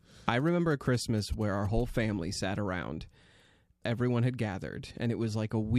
I remember a Christmas where our whole family sat around. Everyone had gathered, and it was like a week